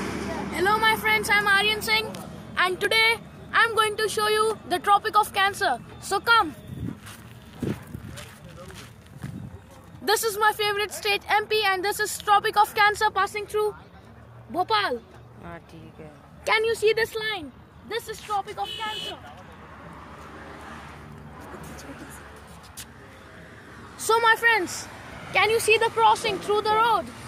Hello my friends, I'm Aryan Singh and today I'm going to show you the Tropic of Cancer. So come. This is my favorite state MP and this is Tropic of Cancer passing through Bhopal. Ah, can you see this line? This is Tropic of Cancer. So my friends, can you see the crossing through the road?